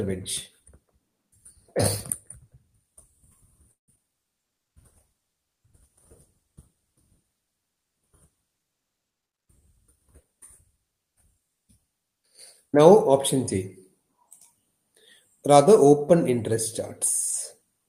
wedge now option C Rather open interest charts.